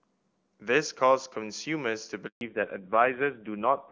this caused consumers to believe that advisers do not put